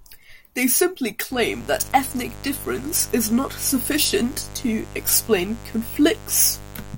They simply claim that ethnic difference is not sufficient to explain conflicts.